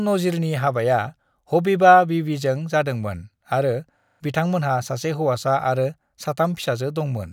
नजीरनि हाबाया हबीबा बीवीजों जादोंमोन आरो बिथांमोनहा सासे हौवासा आरो साथाम फिसाजो दं।